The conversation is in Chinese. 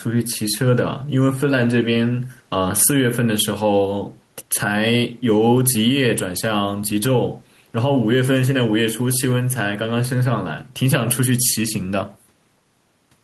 出去骑车的，因为芬兰这边啊，四、月份的时候才由极夜转向极昼，然后五月份现在五月初气温才刚刚升上来，挺想出去骑行的。